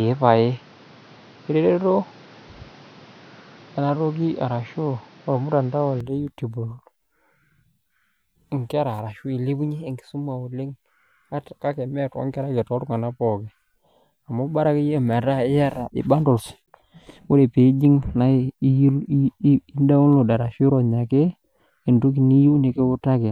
Eh paye etereto enatoki arashu ormutandao le youtube inkera arashu ilepunyie enkisuma oleng kake mee tonkera ake toltung'anak pookin amu bara akeyie metaa iyata bundles ore piijing naa iyi indaonlod arashu irony ake entoki niyieu nikiutaki